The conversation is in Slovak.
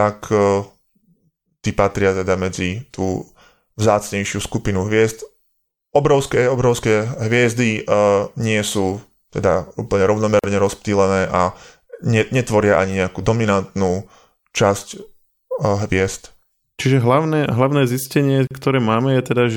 tak e, tí patria teda medzi tú vzácnejšiu skupinu hviezd. Obrovské, obrovské hviezdy e, nie sú teda úplne rovnomerne rozptýlené a netvoria ani nejakú dominantnú časť e, hviezd. Čiže hlavné, hlavné zistenie, ktoré máme, je teda,